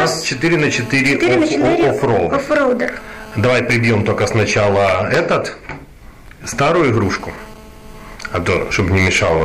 нас 4 на 4, 4 на 4 оффроудер. оффроудер. Давай прибьем только сначала этот, старую игрушку. А то, чтобы не мешало